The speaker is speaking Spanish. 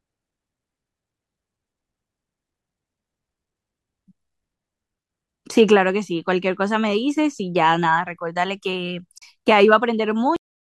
Sí, claro que sí. Cualquier cosa me dices y ya nada, recordarle que, que ahí va a aprender mucho,